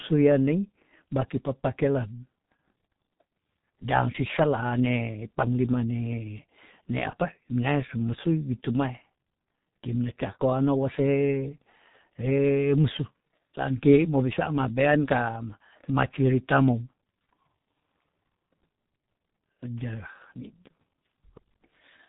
susuyanei baki pepakelan dang siselane panglimane ne apa minai sumusui witumae kimna cakoana wose musuh sankei mo bisa mabeanka ma ciritamou, ajar ni tu,